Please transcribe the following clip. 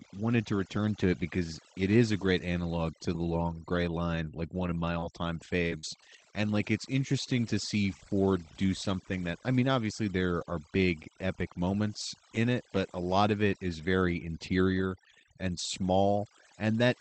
wanted to return to it because it is a great analog to the long gray line, like one of my all time faves. And like it's interesting to see Ford do something that I mean, obviously there are big epic moments in it, but a lot of it is very interior and small. And that